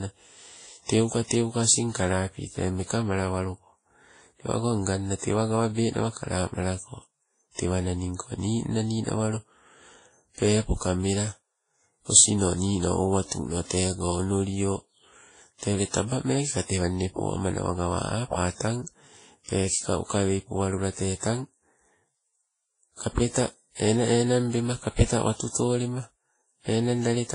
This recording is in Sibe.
teuka teuka asing kalapi tee mekamalawaluko. Tewago nganna tewa gawabena kalamalako. tewa naniako. Ninna ninawalo, pepoka mela osino nino owatuno tego onolio te ule tabameke tewo nne po ammanawa gawa apa tang, pekeka ukawei poalula te tang kapeta ena enang bema kapeta watutolema enang daleta